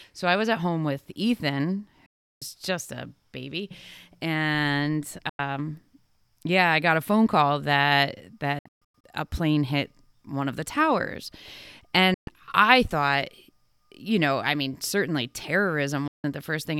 So I was at home with Ethan, was just a baby. And um, yeah, I got a phone call that, that a plane hit one of the towers. And I thought, you know, I mean, certainly terrorism wasn't the first thing